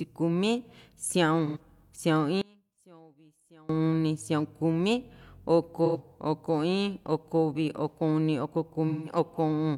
kumi sia´un sia´un in sia´un uvi sia´un uni sia´un kumi oko oko in okouvi oko uni oko kumi oko u´un